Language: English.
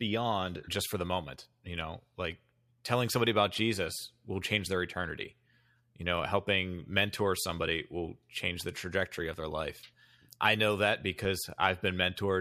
beyond just for the moment? You know, like telling somebody about Jesus will change their eternity. You know, helping mentor somebody will change the trajectory of their life. I know that because I've been mentored.